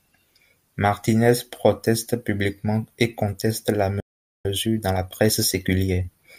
Martínez proteste publiquement et conteste la mesure dans la presse séculière.